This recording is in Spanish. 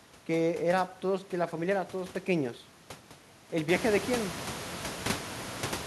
que era todos, que la familia era todos pequeños? ¿El viaje de quién?